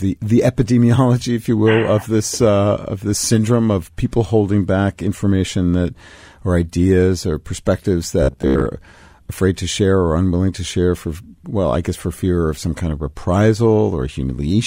the, the epidemiology, if you will, of this uh, of this syndrome of people holding back information that, or ideas or perspectives that they're afraid to share or unwilling to share for well, I guess for fear of some kind of reprisal or humiliation